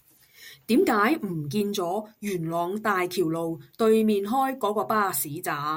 點解唔見左元朗大橋路對開嗰個巴士站